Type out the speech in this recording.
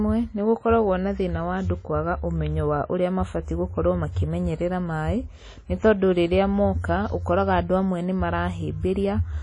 rĩmwe nĩ gũkoragwo na thĩna wa andũ kwaga ũmenyo wa ũrĩa mabatie gũkorwo makĩmenyerera maĩ, nĩ tondũ rĩrĩa moka, ũkoraga andũ amwe nĩ marahĩmbĩria,